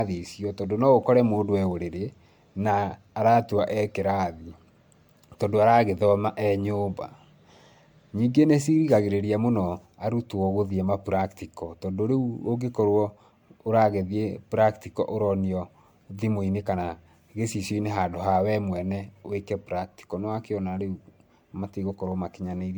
icio tondũ no ũkore mũndũ e ũrĩrĩ, na aratua e kĩrathi, tondũ aragĩthoma e nyũmba. Ningĩ nĩ cirigagĩrĩria mũno arutwo gũthiĩ ma practical tondũ rĩu ũngĩkorwo ũragĩthiĩ practical, ũronio thimũ-inĩ kana gĩcicio-inĩ handũ ha we mwene wĩke practical, nĩ wakĩona rĩu matigokorwo makinyanĩirie